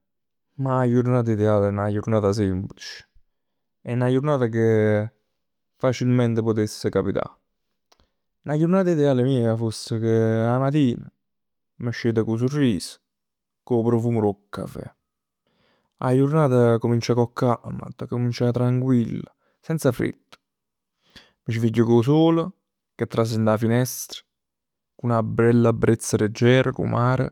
Ma 'a jurnat ideale è 'na jurnata semplice. È 'na jurnata che facilmente putess capità. 'Na jurnata ideale mia foss che 'a matin m' scet cu 'o sorris, cu 'o profum d' 'o cafè. 'A jurnata comincia con calma, adda comincià tranquillo, senza fretta. M' sveglio cu 'o sole che trase dint 'a finestra. Cu 'na bella brezza leggera, cu 'o mare,